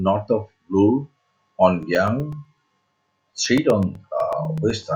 north of Bloor on Yonge Street on the west